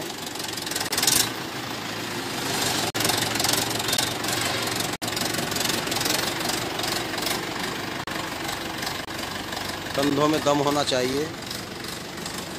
है कंधों में दम होना चाहिए